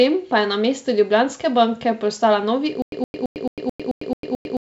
tem pa je namesto Ljubljanske banke postala novi